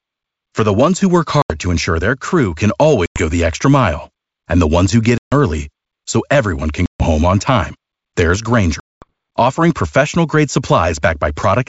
For the ones who work hard to ensure their crew can always go the extra mile, and the ones who get early so everyone can home on time, there's Grainger, offering professional grade supplies backed by product